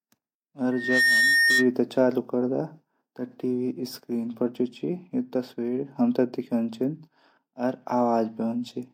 जब हम टीबी थै चालू करदा। तब टीवी स्क्रीन पर हमथै तस्वीर दिखैंदी छन। और आवाज भी औंदी छन।